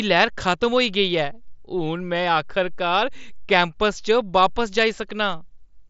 लैह्‌र खत्म होई गेई ऐ। हून में आखरकार कैंपस च बापस जाई सकनां।